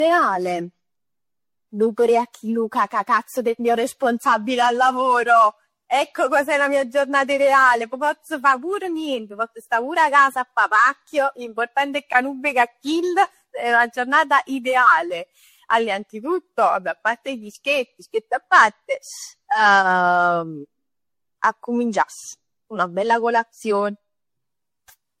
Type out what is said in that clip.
ideale? Nun verè a chillu cacacazz del mio responsbile a lavoro. Ecco cos'è la mia giornata ideale. Poi pozz fa pur niente, pozz sta pur 'a casa a fà 'a pacchia, l'importante è ca nun veg 'a chill, è la giornata ideale. Allor innanzitutto, vabbè apparte gli scherzi, scherzi a parte. Accuminciass cu 'na bella colazion,